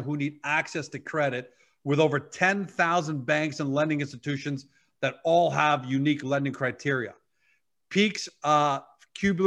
who need access to credit with over 10,000 banks and lending institutions that all have unique lending criteria? Peak's uh, Cubeler